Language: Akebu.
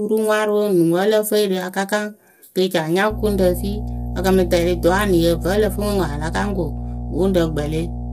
wuruŋwarǝ wǝǝ ŋwɨ wǝ́ ǝ lǝ́ǝ fɨ ere a ka kaŋ. Kɨ eci anya gʊŋrǝ e fii a kamɨ tɛlɩ dwanɩyǝ vǝ́ ǝ lǝ fɨ ŋwɨ a la kaŋ ko gʊŋrǝ gbɛlɩ